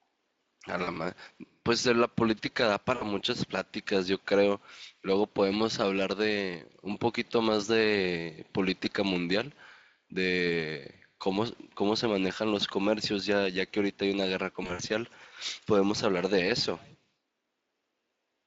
A la ma- Pues eh, la política da para muchas pláticas, yo creo. Luego podemos hablar de un poquito más de política mundial, de cómo, cómo se manejan los comercios, ya, ya que ahorita hay una guerra comercial. Podemos hablar de eso.